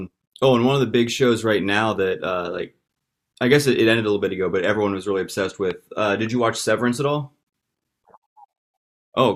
oh, and one of the big shows right now that uh, like I guess it, it ended a little bit ago, but everyone was really obsessed with. Uh, did you watch Severance at all? Oh,